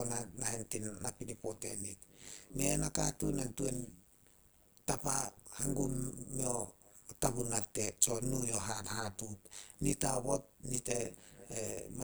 on nahen tin napinipo tenit. Mei a nakatuun ka tuan tapa hangum meo tabu nate tsio nu yo ha- hatuut. Nit aobot